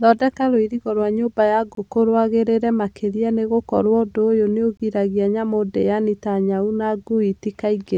Thondeka rũirigo rwa nyũmba ya ngũkũ rwagĩrĩre makĩria nĩgũkorwo ũndũ ũyũ nĩũgiragia nyamũ ndĩani ta nyau na ngui itikaingĩre.